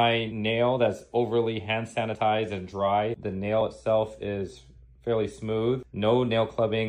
my nail that's overly hand sanitized and dry. The nail itself is fairly smooth, no nail clubbing